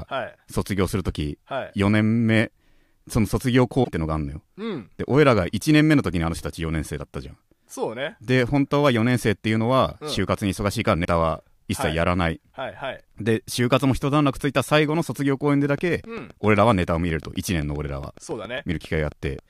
卒業するとき、4年目その卒業公てのがあんのようんで俺らが1年目の時にあの人たち4年生だったじゃんそうねで本当は4年生っていうのは就活に忙しいからネタは一切やらない、はいはいで就活も一段落ついた最後の卒業公演でだけ俺らはネタを見れると1年の俺らはそうだね見る機会があって